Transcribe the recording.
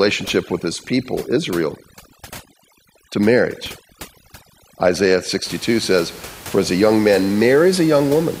relationship with his people, Israel, to marriage. Isaiah 62 says, For as a young man marries a young woman,